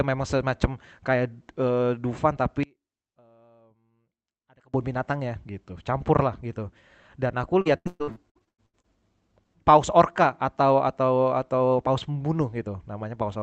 memang semacam kayak eh, Dufan tapi em, ada kebun binatang ya gitu campur lah gitu dan aku lihat itu paus orca atau atau atau paus pembunuh gitu namanya paus